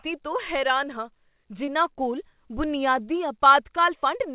ਤੋਂ ਹੈਰਾਨ ਹਾਂ ਜਿਨ੍ਹਾਂ ਕੋਲ ਬੁਨਿਆਦੀ ਅਪਾਤਕਾਲ ਫੰਡ